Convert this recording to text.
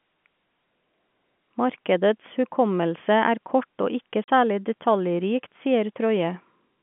- Markedets hukommelse er kort og ikke særlig detaljrikt, sier Troye.